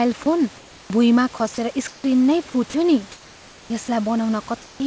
Phone भुइँमा खसेर screen नै फुट्यो नि। यसलाई बनाउन कति